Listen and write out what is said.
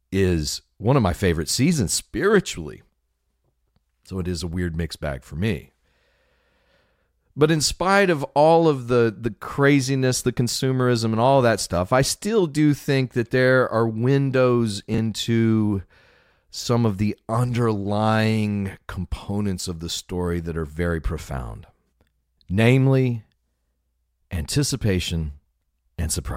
is one of my favorite seasons spiritually. So it is a weird mixed bag for me. But in spite of all of the the craziness, the consumerism, and all that stuff, I still do think that there are windows into some of the underlying components of the story that are very profound, namely anticipation and